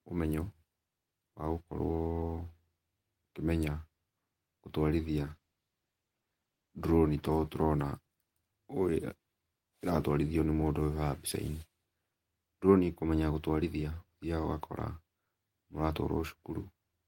ũmenyo wa gũkorwo akĩmenya gũtwarĩthĩa drone ta ũ tũrona kũrĩa ĩratwarĩthĩo nĩ mũndũ haha mbĩca inĩ. Drone kũmenya kũtwarĩthĩa ũthĩaga ũgakora kana ũgatwaro cukuru